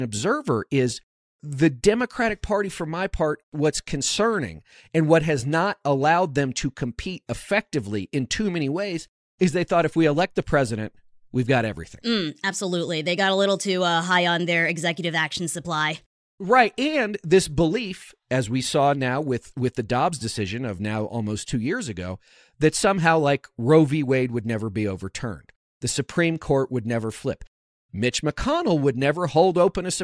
observer, is the Democratic Party, for my part, what's concerning and what has not allowed them to compete effectively in too many ways is they thought if we elect the president, we've got everything. Mm, absolutely. They got a little too uh, high on their executive action supply. Right. And this belief, as we saw now with, with the Dobbs decision of now almost two years ago, that somehow like Roe v. Wade would never be overturned. The Supreme Court would never flip. Mitch McConnell would never hold open a